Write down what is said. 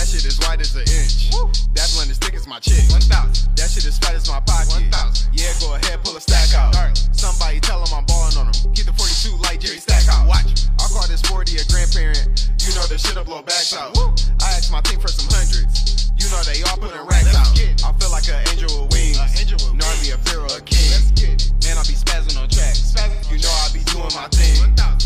shit is white as an inch. That blunt is thick as my chick. 1000. That shit is fat as my pocket. 1000. Yeah, go ahead, pull a stack out. Somebody tell him I'm balling on him. Keep the 42 like Jerry Stackhouse. Watch. I'll call this 40 a grandparent. You know the shit'll blow backs out. I asked my team for some hundreds. You know they all putting racks out. I